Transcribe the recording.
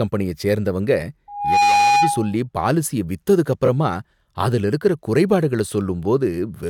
கம்பெனியை சேர்ந்தவங்க எதையாவது சொல்லி பாலிசிய வித்துதுக்கப்புறமா அதுல இருக்கிற குறைபாடுகள சொல்லும்போது